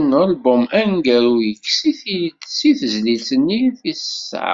n ulbum-a aneggaru, yekkes-it-id seg tezlit-nni tis tesεa.